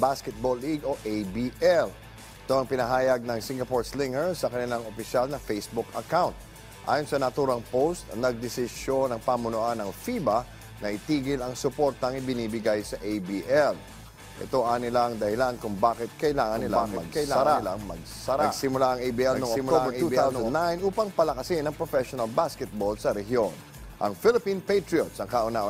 Basketball League o ABL. Ito ang pinahayag ng Singapore Slinger sa kanilang opisyal na Facebook account. Ayon sa naturang post, nagdesisyon ng pamunuan ng FIBA na itigil ang suportang ibinibigay sa ABL. Ito ang nilang dahilan kung bakit kailangan nilang magsara. Nagsimula ang ABL noong October 2009 upang palakasin ang professional basketball sa rehiyon ang Philippine Patriots, ang kauna-unahang